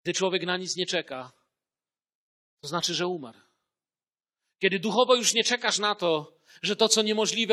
Gdy człowiek na nic nie czeka, to znaczy, że umarł. Kiedy duchowo już nie czekasz na to, że to, co niemożliwe,